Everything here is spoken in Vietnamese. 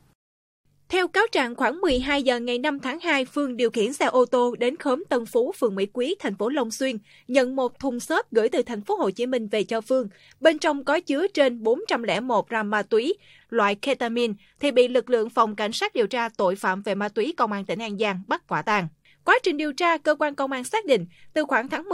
Theo cáo trạng, khoảng 12 giờ ngày 5 tháng 2, Phương điều khiển xe ô tô đến khóm Tân Phú, phường Mỹ Quý, thành phố Long Xuyên, nhận một thùng xốp gửi từ thành phố Hồ Chí Minh về cho Phương. Bên trong có chứa trên 401 gram ma túy, loại ketamine, thì bị lực lượng phòng cảnh sát điều tra tội phạm về ma túy công an tỉnh An Giang bắt quả tàng. Quá trình điều tra, cơ quan công an xác định, từ khoảng tháng